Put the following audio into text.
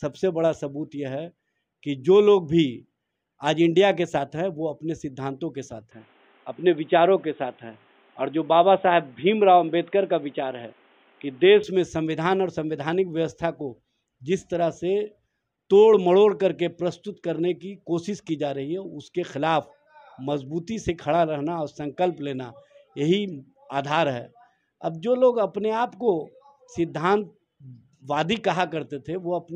सबसे बड़ा सबूत यह है कि जो लोग भी आज इंडिया के साथ हैं वो अपने सिद्धांतों के साथ हैं अपने विचारों के साथ हैं और जो बाबा साहब भीमराव अम्बेडकर का विचार है कि देश में संविधान और संवैधानिक व्यवस्था को जिस तरह से तोड़ मड़ोड़ करके प्रस्तुत करने की कोशिश की जा रही है उसके खिलाफ मजबूती से खड़ा रहना और संकल्प लेना यही आधार है अब जो लोग अपने आप को सिद्धांतवादी कहा करते थे वो अपने